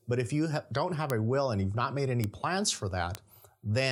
But if you ha- don't have a will and you've not made any plans for that, then